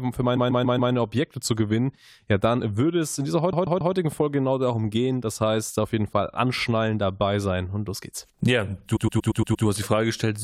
für meine Objekte zu gewinnen? Ja, dann würde es in dieser heutigen Folge genau darum gehen. Das heißt, auf jeden Fall anschnallen, dabei sein und los geht's. Ja, du hast hast die Frage gestellt,